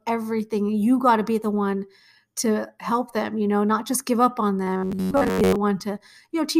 everything. You got to be the one to help them, you know, not just give up on them. You got to be the one to, you know, teach